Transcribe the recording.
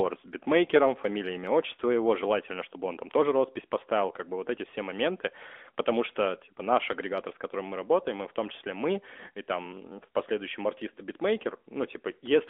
с битмейкером, фамилия, имя, отчество его, желательно, чтобы он там тоже роспись поставил, как бы вот эти все моменты, потому что, типа, наш агрегатор, с которым мы работаем, и в том числе мы, и там в последующем артист битмейкер, ну, типа, если